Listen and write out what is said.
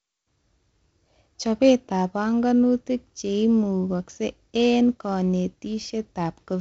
Chobetab banganutik cheimugashei eng konetishetab